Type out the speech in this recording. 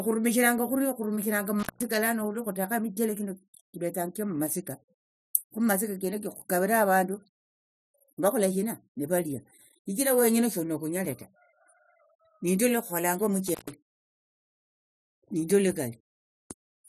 nokhurumishiranga khurio khurumishiranga mumasika lano lokhutekha imichele chino chivetsa chomumasika khukavire avandu nivalia shichira wenyene shinokunyale ta nindio lwokhukolanga omuchele nindio lukali.